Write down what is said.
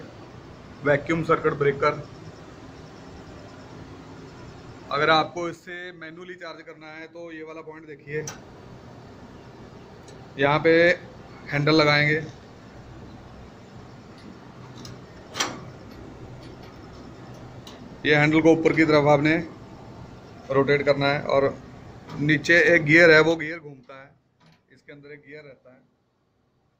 vacuum circuit breaker अगर आपको इससे मैनुअली चार्ज करना है तो ये वाला पॉइंट देखिए यहाँ पे हैंडल लगाएंगे ये हैंडल को ऊपर की तरफ आपने रोटेट करना है और नीचे एक गियर है वो गियर घूमता है इसके अंदर एक गियर रहता है